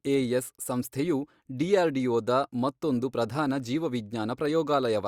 ಸಂಸ್ಥೆಯು ಡಿಆರ್ಡಿಒ ದ ಮತ್ತೊಂದು ಪ್ರಧಾನ ಜೀವ ವಿಜ್ಞಾನ ಪ್ರಯೋಗಾಲಯವಾಗಿದೆ.